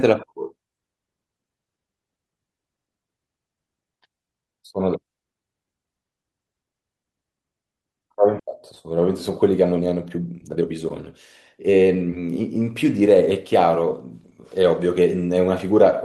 a fuoco. Sono, sicuramente esatto, sono- veramente sono quelli che hanno, ne hanno più davvero bisogno. E, mh, in, in più direi, è chiaro, è ovvio che è una figura,